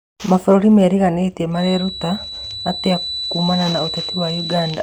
Mabũrũri mariganĩtie mareruta atĩa kumana na ũteti wa Ũganda